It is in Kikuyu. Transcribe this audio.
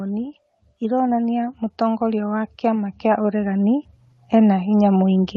ironania mũtongoria wa kĩama kĩa ũregani ena hinya mũingĩ